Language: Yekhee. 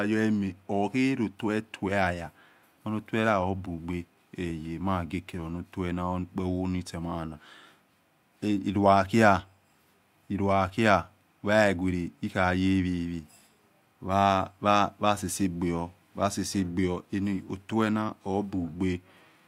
yahama hoherotuel tuel aya huno tuel la obugbe haye magekelono tuel na onu ekpeuo nitse mana iruakhia waligwere ikhayawewe wasesogbeo ono otuel na